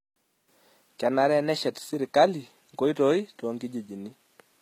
Kenare neshet sirkali nkoitoi tokijijini.